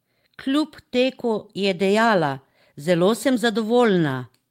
Kljub teku je dejala: 'Zelo sem zadovoljna.